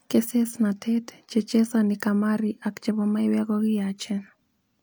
Kesesnatet, chechesani kamari ak chebo maiwek kokiyachen.